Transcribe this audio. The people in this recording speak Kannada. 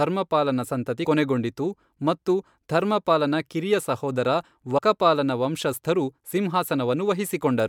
ಧರ್ಮಪಾಲನ ಸಂತತಿ ಕೊನೆಗೊಂಡಿತು ಮತ್ತು ಧರ್ಮಪಾಲನ ಕಿರಿಯ ಸಹೋದರ, ವಕಪಾಲನ ವಂಶಸ್ಥರು ಸಿಂಹಾಸನವನ್ನು ವಹಿಸಿಕೊಂಡರು.